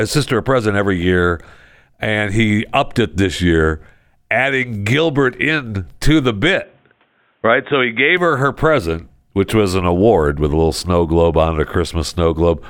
his sister a present every year, and he upped it this year, adding Gilbert in to the bit. Right, so he gave her her present, which was an award with a little snow globe on it, a Christmas snow globe